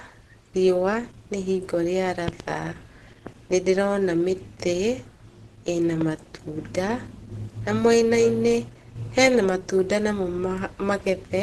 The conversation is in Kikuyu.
riũa nĩ hingo rĩa ratha. Nĩndĩrona mĩtĩ ĩna matunda, na mwena-inĩ hena matunda magetha